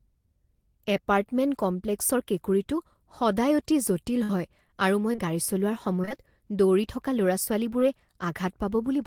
apartment কমপ্লেক্সৰ কেঁকুৰিটো সদায় অতি জটিল হয় আৰু মই গাড়ী চলোৱাৰ সময়ত দৌৰি থকা ল'ৰা ছোৱালীবোৰে আঘাত পাব বুলি